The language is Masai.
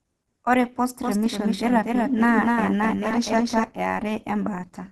ore post remission therapy; na ena erishata eare embaata.